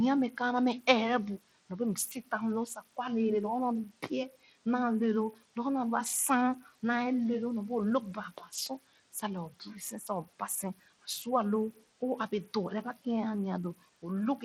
nya mɛ kaana mɛ ɛrɛ bu nyɔ bee m si tam loo sa kwa lɛɛ-lɛ lorgor nu a lo bie naa le loo lorgor nu a lu a saen naa le loo nyɔ bee o lōg baa baa sor sa lɛɛ o bui sēn sa o ba sēn a su a loo o a bee doo ɛrɛba kèn a nya doo o lōg